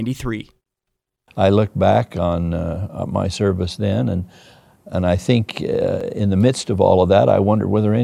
I look back on uh, my service then and and I think uh, in the midst of all of that, I wondered whether